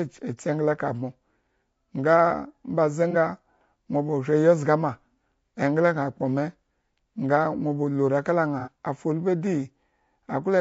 tsi engla eka bmo. nga ombaze nga. nwosii ayi ozgama engla gna kpo mee nga nwo ba lura kala ñaa, awo